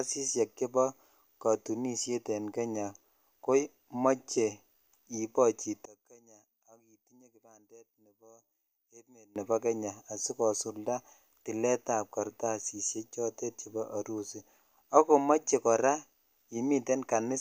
kartasishek chebo kotunishet en Kenya komoche ibo chito Kenya ak itinye kipandet nebo emet nebo Kenya asikosulda tiletab kartasishek chotet chebo orusi. AK komoche Koraa imiten